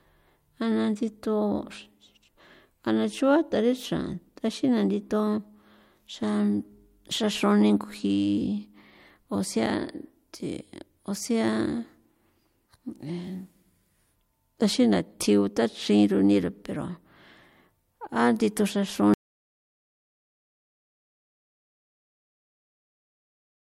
a na nchithon a na nchua tarexa taxina ndithon xra xrani nguji o sea osea taxina thiu tha chrin xiruni ro pero a nthi tho xra xro'on